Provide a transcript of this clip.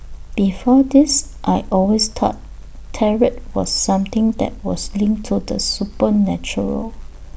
before this I always thought tarot was something that was linked to the supernatural